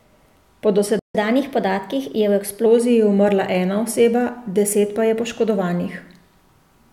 Po dosedanjih podatkih je v eksploziji umrla ena oseba, deset pa je poškodovanih.